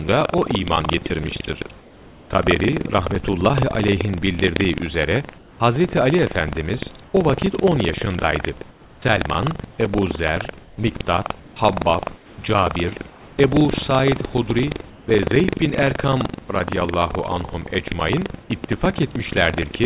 sonra o iman getirmiştir. Taberi rahmetullahi aleyhin bildirdiği üzere Hazreti Ali Efendimiz o vakit 10 yaşındaydı. Selman, Ebu Zer, Miktat, Habbab, Cabir, Ebu Said Hudri ve Zeyd bin Erkam radıyallahu anhum ecmain ittifak etmişlerdir ki,